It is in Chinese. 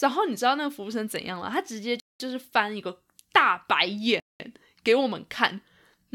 然后你知道那个服务生怎样了？他直接就是翻一个大白眼给我们看，